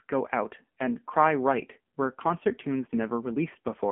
Go Out" and "Cry Right" were concert tunes never released before.